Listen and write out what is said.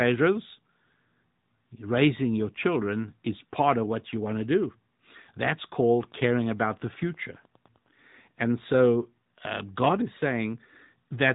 pleasures. Raising your children is part of what you want to do. That's called caring about the future. And so uh, God is saying that